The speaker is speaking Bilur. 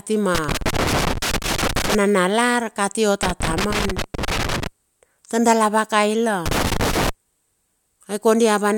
katima, a nanalar kati ot ataman, tar dala va kaila ai kondi a vanan